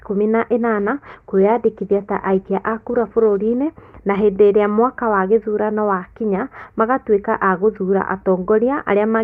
ĩkũmi na ĩnana kwĩandĩkithia aikia a kura bũrũri-inĩ rĩrĩa mwaka wa gĩthurano wakinya magatuĩka a gũthura atongoria arĩa